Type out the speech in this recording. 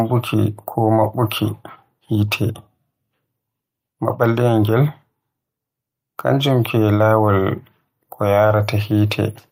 ombuki ko mabbuki hite, maballiyel ngel kanjum ke laawol ko yaraata hite